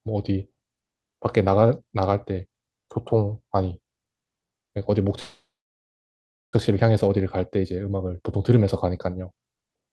뭐 어디, 밖에 나가, 나갈 때 보통, 아니, 어디 목적지를 향해서 어디를 갈 때 이제 음악을 보통 들으면서 가니까요.